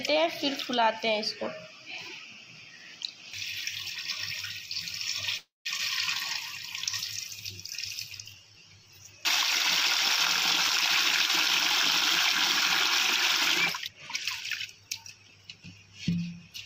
लेते हैं फिर फुलाते हैं इसको